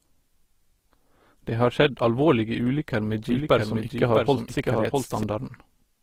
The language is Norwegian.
Det har skjedd alvorlige ulykker med jeeper som ikke har holdt sikkerhetsstandarden.